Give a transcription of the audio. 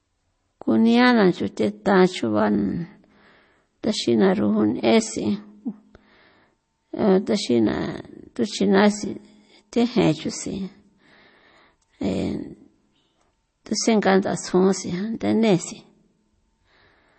Gunia la ncho theta nchu ba taxina roen'esen taxina tuxin na sen thejen yusen en tusen ngaa ndatsjon utsjian ntanee sen